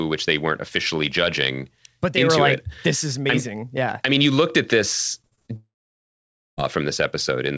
which they weren't officially judging, but they were like, it. "This is amazing." I'm, yeah. I mean, you looked at this saw from this episode in